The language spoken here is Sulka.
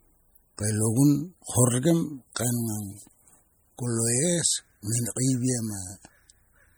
Kael ogun. hortgem kaen ngang ko lo es ngin keiviem a